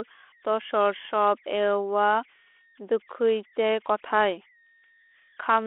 tosor sorb a owa dwkhwui tei kothai. Kham